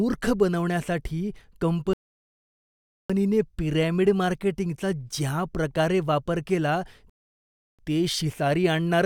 मूर्ख बनवण्यासाठी कंपनीने पिरॅमिड मार्केटींगचा ज्या प्रकारे वापर केला ते शिसारी आणणारं